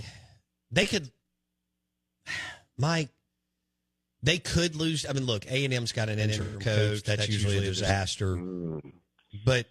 they could, Mike, they could lose. I mean, look, A and M's got an interim coach. That's usually a disaster, mm. but